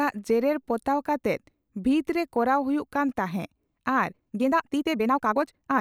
ᱚᱲᱟᱜ ᱡᱮᱨᱮᱲᱼᱯᱚᱛᱟᱣ ᱠᱟᱛᱮᱫ ᱵᱷᱤᱛ ᱨᱮ ᱠᱚᱨᱟᱣ ᱦᱩᱭᱩᱜ ᱠᱟᱱ ᱛᱟᱦᱮᱸ ᱟᱨ ᱜᱮᱸᱫᱟᱜ, ᱛᱤ ᱛᱮ ᱵᱮᱱᱟᱣ ᱠᱟᱜᱚᱡ ᱟᱨ